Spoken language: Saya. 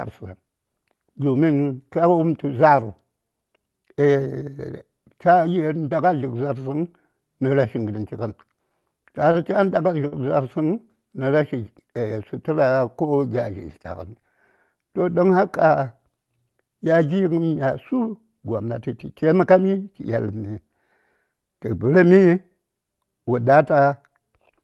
za:rsə domin kya wupm tu za:r chayi nda ŋa dzlək za:rsəŋ nə rashi gəngə chigən za:r cha nda a za:rsəŋ nə rashi sutura ko gya dzyak tlyagən don haka gya gi gən mya su gobnati tə taimakami tə yelmi tə vərmi wadata